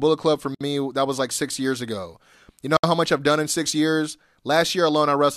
Bullet Club for me that was like six years ago. You know how much I've done in six years. Last year alone, I wrestled